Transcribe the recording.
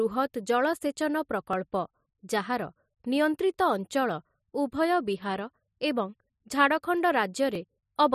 ବୃହତ୍ ଜଳସେଚନ ପ୍ରକଳ୍ପ ଯାହାର, ନିୟନ୍ତ୍ରିତ ଅଞ୍ଚଳ ଉଭୟ ବିହାର ଏବଂ ଝାଡ଼ଖଣ୍ଡ ରାଜ୍ୟରେ